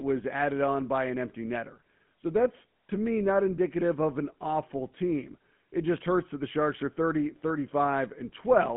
was added on by an empty netter. So that's to me not indicative of an awful team. It just hurts that the Sharks are 30, 35, and 12,